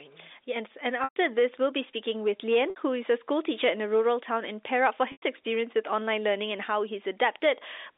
Yes, and after this, we'll be speaking with Lian, who is a school teacher in a rural town in Perak, for experience with online learning and how he's adapted.